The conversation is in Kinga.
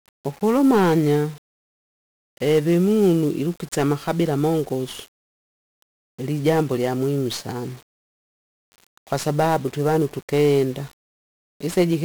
ukulumanya, evoimunu ilukitsa amakabila mongosu, lijambo lyamuhimu sana, kwasababu twevanu tukenda, iseji